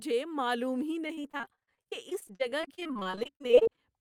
معلوم ہی نہیں تھا کہ اس جگہ کے مالک نے